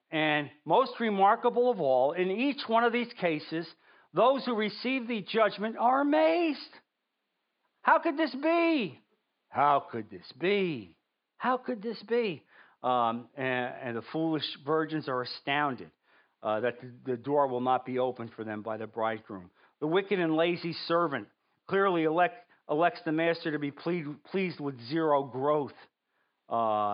and most remarkable of all, in each one of these cases, those who receive the judgment are amazed. How could this be? How could this be? How could this be? Um, and, and, the foolish virgins are astounded uh, that the, the door will not be opened for them by the bridegroom. The wicked and lazy servant clearly elect, elects the master to be pleased with zero growth uh,